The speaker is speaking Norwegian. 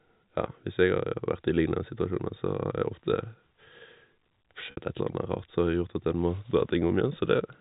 Ja, hvis jeg har vært i liknende situasjoner, så har jeg ofte skjedd et eller anna rart som har gjort at en må dra ting om igjen, så det